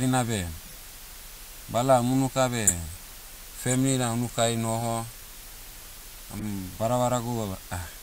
badina beh, ba'laom unuka beh, femli na unukai noho, m- varavaragu eva-